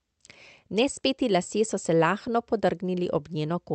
Nespeti lasje so se lahno podrgnili ob njeno